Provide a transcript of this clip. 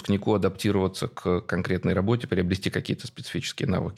выпускнику адаптироваться к конкретной работе, приобрести какие-то специфические навыки.